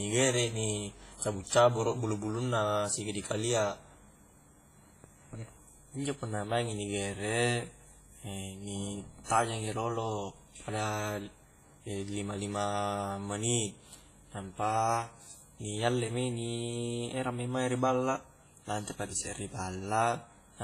ni gerek ni cabu-cabu' i ro' bulu-bulunna sikidi kalia injo punna maingi ni gerek ni tajangi rolo lima-lima meni' nampa ni alle mi ni erangmi mae ri balla lante paki isse ri balla